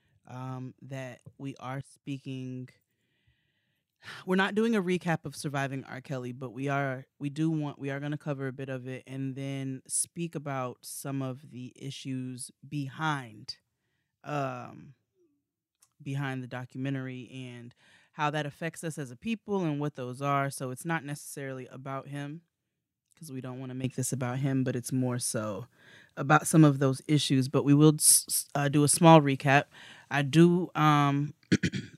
um, that we are speaking. We're not doing a recap of surviving R. Kelly, but we are we do want we are going to cover a bit of it and then speak about some of the issues behind um, behind the documentary and how that affects us as a people and what those are. So it's not necessarily about him because we don't want to make this about him, but it's more so about some of those issues. But we will uh, do a small recap. I do um,